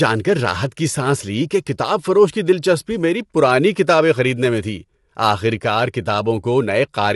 جان کر راحت کی سانس لی کہ کتاب فروش کی دلچسپی میری پرانی کتابیں خریدنے میں تھی۔ آخرکار کتابوں کو نئے